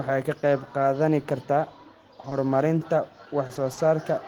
waxay ka qayb qaadan kartaa horumarinta wax soo saarka